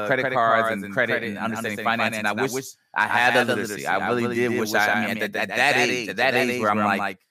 credit cards and credit and understanding finance. And I wish I had the literacy. I really did wish I. I mean, at the, at that age, at that age where I'm like